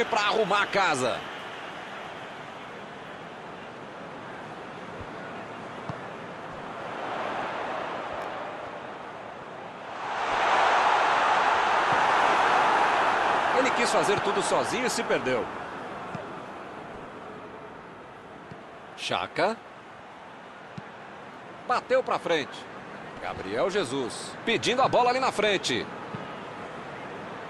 para arrumar a casa. Ele quis fazer tudo sozinho e se perdeu. Chaka. Bateu para frente. Gabriel Jesus pedindo a bola ali na frente.